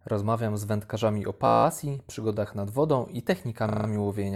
Rozmawiam z wędkarzami o pasji, przygodach nad wodą i technikami łowienia.